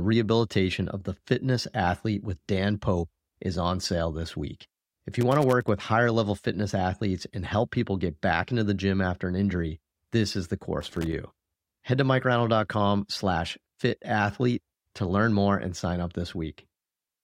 rehabilitation of the fitness athlete with Dan Pope is on sale this week. If you want to work with higher level fitness athletes and help people get back into the gym after an injury, this is the course for you. Head to mikereinold.com slash fitathlete to learn more and sign up this week.